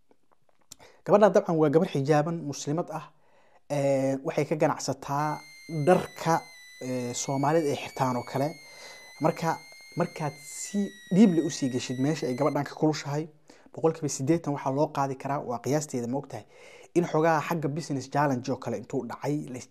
gabadhan dabcan waa gabar xijaaban muslimad ah waxay ka ganacsataa dharka soomaalida ay xirtaan oo kale marka markaad si dhiible usii geshid meesha ay gabadhan kulushahay boqolkiiba sideetan waxaa loo qaadi karaa waa qiyaasteeda ma ogtahay in xogaha xagga business challenge oo kale intuu dhacay lais